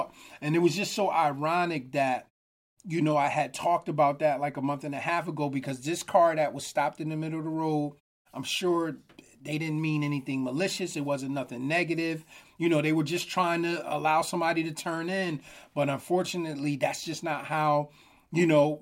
And it was just so ironic that, you know, I had talked about that like a month and a half ago because this car that was stopped in the middle of the road, I'm sure they didn't mean anything malicious. It wasn't nothing negative. You know, they were just trying to allow somebody to turn in. But unfortunately, that's just not how, you know,